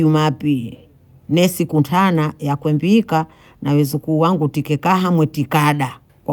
jumapi. Nesiku mtana ya kuembika, na wezuku wangu tikekaha mweti kada. Kwa